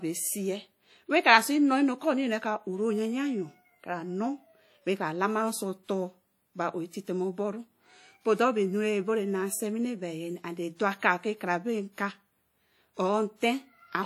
siye, weh kara si nor nukoo re ke á ó ro yenyen yo kara nor weh kara lama oso otor ba á ó tite ma oboro bodoo be nu re ke reboru na siwine bai yen edoka tey karabai akáá or nten ka